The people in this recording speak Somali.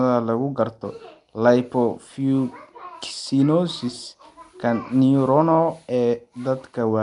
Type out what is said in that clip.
lagu garto lipofuscinosis ka neuronal ee dadka